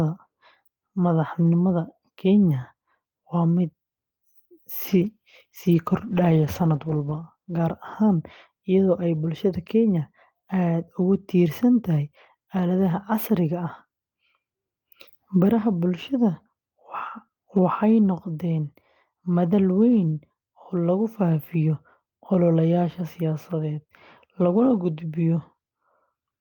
madaxtinimada Kenya waa mid sii kordhaya sanad walba, gaar ahaan iyadoo ay bulshada Kenya aad ugu tiirsan tahay aaladaha casriga ah. Baraha bulshada waxay noqdeen madal weyn oo lagu faafiyo ololayaasha siyaasadeed, laguna gudbiyo